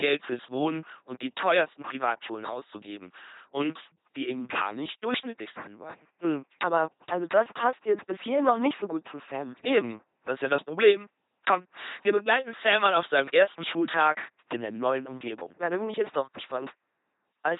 Geld fürs Wohnen und die teuersten Privatschulen auszugeben. Und die eben gar nicht durchschnittlich sein wollen. Mhm, aber also das passt jetzt bis hier noch nicht so gut zu Sam. Eben, das ist ja das Problem. Komm, wir begleiten Sam mal auf seinem ersten Schultag in der neuen Umgebung. Na, da bin ich jetzt doch gespannt. Als